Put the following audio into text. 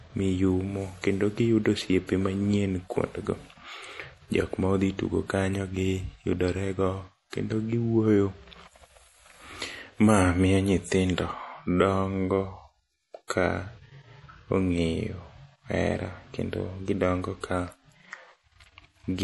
miyumo kendo giyudo osiepe manyien kuondgo. Jokma odhi tugo kanyo giyudorego kendo giwuoyo, ma miyo nyithindo dongo ka ong'eyo hera kendo gidongo ka